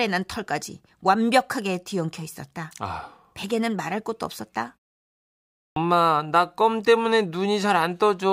난 털까지 완벽하게 뒤엉켜 있었다. 아. 베개는 말할 것도 없었다. 엄마, 나 껌 때문에 눈이 잘 안